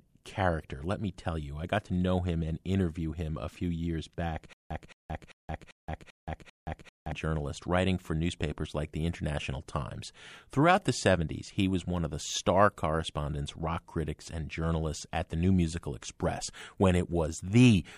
character, let me tell you. I got to know him and interview him a few years back. journalist, writing for newspapers like the International Times. Throughout the 70s, he was one of the star correspondents, rock critics, and journalists at the New Musical Express when it was the